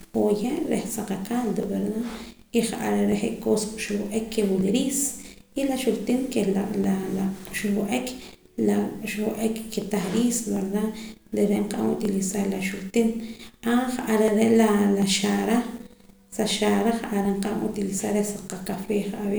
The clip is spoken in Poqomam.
ooya reh sa qacaldo verda y ja'ar are' je' cosa k'uxb'al wa'ak wula riis y la xultin ke keh la k'uxb'al wa'ek ke tah riis verdad reh re' nqa'an utilizar la xuultin aa ja'ar are' la xaara sa xaara ja'ar nqa'an utilizar reh sa qakafee